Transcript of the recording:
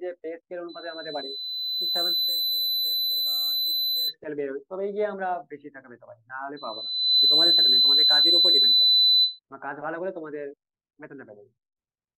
যে pay scale অনুপাতে আমাদের বাড়ে সেভেন পে স্কেল বা এইট পে স্কেল বেরোয় তবেই গিয়ে আমরা বেশি টাকা পেতে পারি না হলে পাবো না কিন্তু তোমাদের সেটা নেই তোমাদের কাজের উপর ডিপেন্ড করে তোমার কাজ ভালো করে তোমাদের বেতনটা পেয়ে যাবে